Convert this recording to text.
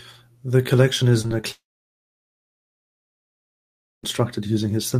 The collection is an eclectic constructed using his